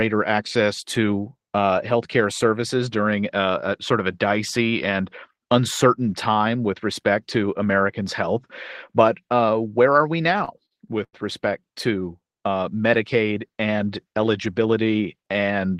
greater access to uh, healthcare services during a, a sort of a dicey and uncertain time with respect to Americans' health. But uh, where are we now with respect to uh, Medicaid and eligibility and